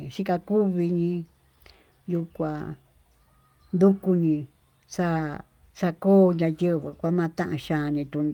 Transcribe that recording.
xhiká kuvii yu'ú kuá ndukuí xa'a cha'a ko'o nayenguó kanataxhián, anii tundó